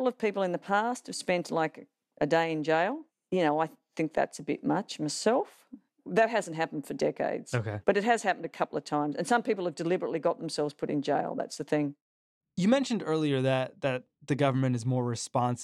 of people in the past have spent like a day in jail. You know, I think that's a bit much myself. That hasn't happened for decades. Okay. But it has happened a couple of times. And some people have deliberately got themselves put in jail. That's the thing. You mentioned earlier that that the government is more responsive